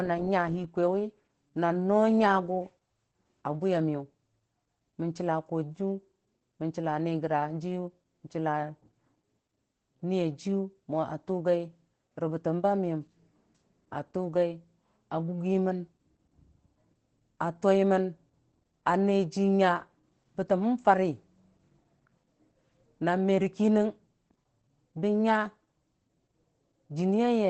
na nya hii kwaiwi nə nyagʊ a bwiya miyʊ mən chilla kojiiyʊ, mən chilla Nigra jiyʊ chilla, Niiyajiiyʊ mo a tugai rə bətəm ba miyəm a tugai a gugi mən a toimən a ne jinya bətəmnəm fari na me rə ki nɨng bən nya jənni yeya